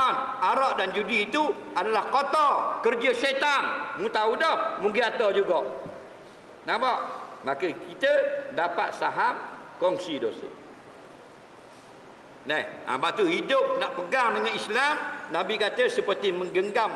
arak dan judi itu adalah kotor kerja syaitan mu tahu dah mungkin mu juga Nampak? Maka kita dapat saham kongsi dosa. Nah, apa ha, tu hidup nak pegang dengan Islam, Nabi kata seperti menggenggam